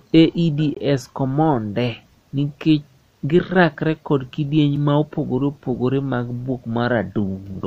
AEDs komonde nikech girakre kod kidieny maopogore opogore mag buok mar adundo.